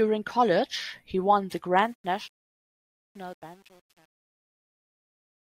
During college, he won the Grand National Banjo Championship in Kansas.